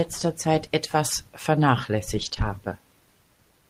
letzter Zeit etwas vernachlässigt habe.